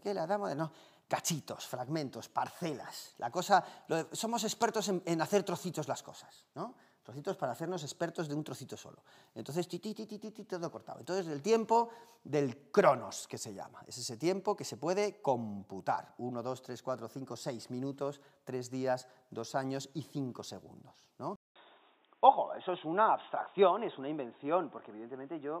qué, la dama, de, no, cachitos, fragmentos, parcelas. La cosa, somos expertos en, en, hacer trocitos las cosas, ¿no? trocitos para hacernos expertos de un trocito solo. Entonces, ti, todo cortado. Entonces, el tiempo del cronos, que se llama. Es ese tiempo que se puede computar. Uno, dos, tres, cuatro, cinco, seis minutos, tres días, dos años y cinco segundos. ¿no? Ojo, eso es una abstracción, es una invención, porque evidentemente yo